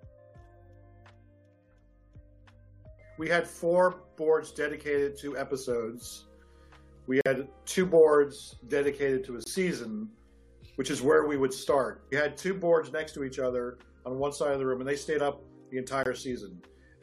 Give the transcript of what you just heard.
we had four boards dedicated to episodes. We had two boards dedicated to a season, which is where we would start. We had two boards next to each other on one side of the room, and they stayed up the entire season.